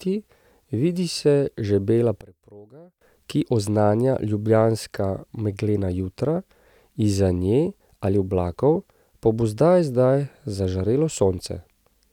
vidi se že bela preproga, ki oznanja ljubljanska meglena jutra, izza nje ali oblakov pa bo zdaj zdaj zažarelo sonce.